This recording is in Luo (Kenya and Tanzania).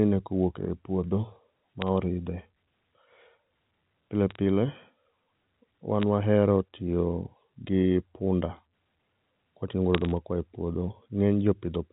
kowuok e puodho ma oridhe. Pile pile wan wahero tiyo gi punda kwating'o godo oduma koa e puodho. Ng'eny ji opidho